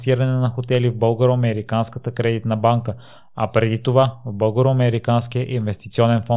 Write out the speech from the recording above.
финансиране на хотели в Българо-Американската кредитна банка, а преди това в Българо-Американския инвестиционен фонд.